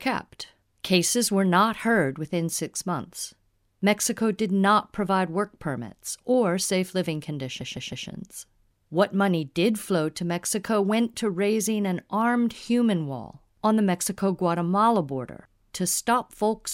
kept. Cases were not heard within six months. Mexico did not provide work permits or safe living conditions. What money did flow to Mexico went to raising an armed human wall on the Mexico Guatemala border to stop folks